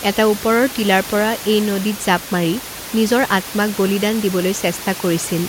এটা ওপৰৰ টিলাৰ পৰা এই নদীত জাঁপ মাৰি নিজৰ আত্মাক বলিদান দিবলৈ চেষ্টা কৰিছিল।